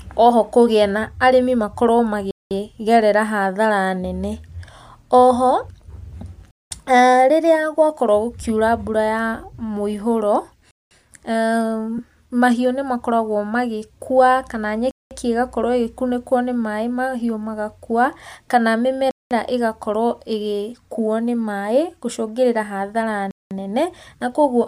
oho kũgĩa na, arĩmi makorwo makĩgerera hathara nene. Oho, rĩrĩa gwakorwo gũkiura mbura ya mũihũro, mahiũ nĩ makoragwo magĩkua, kana nyeki ĩgakorwo ĩgĩkunĩkwo nĩ maaĩ mahiũ magakua, kana mĩmera igakorwo ĩgĩkuuo ni maaĩ, gũcũngĩrĩra hathara nene. Na koguo